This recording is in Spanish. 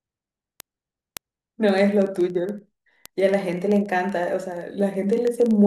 No es lo tuyo. Y a la gente le encanta, o sea, la gente le se muere